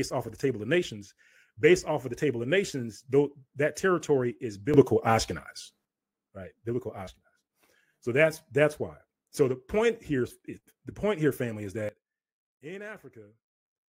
off of the Table of Nations. Based off of the Table of Nations, though that territory is biblical Ashkenaz, right? Biblical Ashkenaz. So that's that's why. So the point here, the point here, family, is that in Africa,